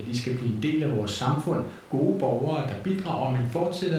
I skal blive en del af vores samfund. Gode borgere, der bidrager, men fortsætter